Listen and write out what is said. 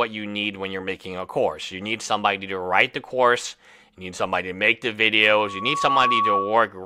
what you need when you're making a course. You need somebody to write the course. You need somebody to make the videos. You need somebody to work